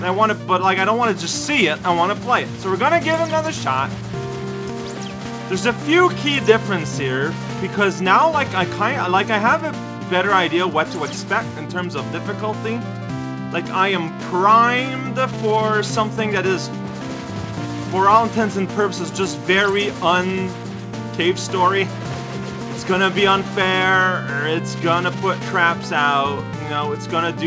And I want to, but like, I don't want to just see it. I want to play it. So we're gonna give another shot. There's a few key difference here because now, like, I kind, like, I have a better idea what to expect in terms of difficulty. Like, I am primed for something that is, for all intents and purposes, just very un-cave story. It's gonna be unfair, it's gonna put traps out, you know, it's gonna